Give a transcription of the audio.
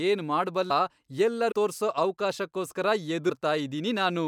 ಏನ್ ಮಾಡ್ಬಲ್ಲೆ ಎಲ್ಲರ್ಗೂ ತೋರ್ಸೋ ಅವ್ಕಾಶಕ್ಕೋಸ್ಕರ ಎದುರ್ನೋಡ್ತಾ ಇದೀನಿ ನಾನು.